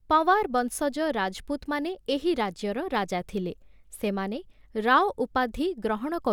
ପଂବାର ବଂଶଜ ରାଜପୁତମାନେ ଏହି ରାଜ୍ୟର ରାଜା ଥିଲେ । ସେମାନେ ରାଓ ଉପାଧି ଗ୍ରହଣ